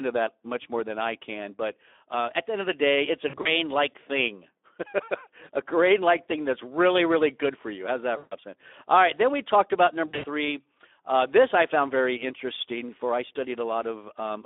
into that much more than I can. But uh, at the end of the day, it's a grain like thing. a grain like thing that's really, really good for you. How's that, Robson? All right, then we talked about number three. Uh, this I found very interesting, for I studied a lot of um,